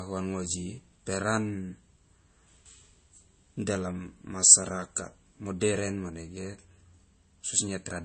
ngoji peran dalam masyarakat modern manege khususnya